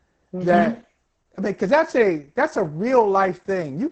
mm-hmm. that I mean, because that's a that's a real life thing. You can